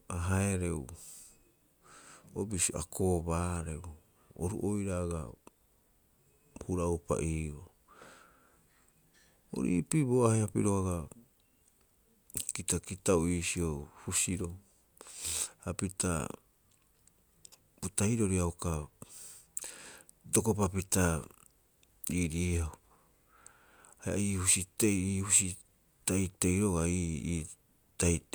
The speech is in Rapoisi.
A haereu o bisio a koobaareu, oru oira aga huraupa iiboo. Ori iipii bo ahe'a piro aga kitakitau iisio husiro, hapita bo tahirori a uka itokopapita riiriiau. Ha ii husitei- ii husi tahi teio roga'a ii tahiteio